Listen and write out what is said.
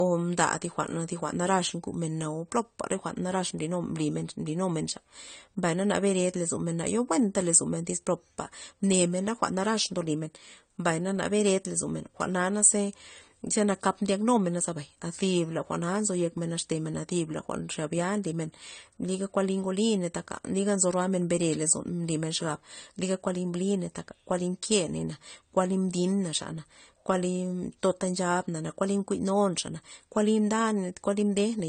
o mda thi jwa'n thi jwa'n narax plopare jwa'n narax narax mblinumen xa na bered lozomen na yo buenta lozomen tyz popa mnemen jwa'n narax ndo limen mbay na bered lozomen jwa'na naze ze nakap ndyak numen zabay thi bla jwa'na nzo yek la naxtemen thi bla xabya nlymen liga chokuan kuan nly ngoliney taja liga nzo roamen men bere lozon mblimen xap liga kuanliy mbliney mkeney na kuan mdinaxana plota nchabna na na kuan liy mkuinun xa kuan liy mdan kuan liy mdejna